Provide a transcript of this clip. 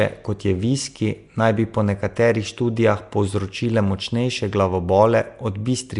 kot je viski, naj bi po nekaterih študijah povzročile močnejše glavobole od bistrih